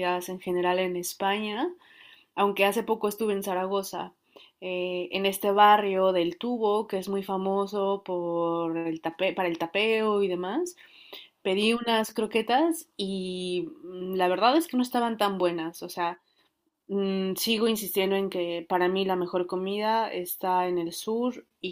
en general en España. aunque hace poco estuve en Zaragoza, eh, en este barrio del Tubo, que es muy famoso por el tape- para el tapeo y demás, pedí unas croquetas y mm, la verdad es que no estaban tan buenas, o sea, Mm, sigo insistiendo en que para mí la mejor comida está en el sur y